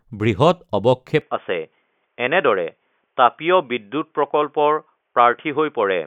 বৃহৎ অৱক্ষেপ আছে, এনেদৰে তাপীয় বিদ্যুৎ প্ৰকল্পৰ প্ৰাৰ্থী হৈ পৰে।